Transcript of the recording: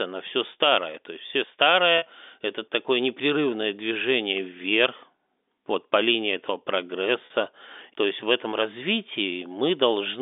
на все старое. То есть все старое – это такое непрерывное движение вверх, вот по линии этого прогресса. То есть в этом развитии мы должны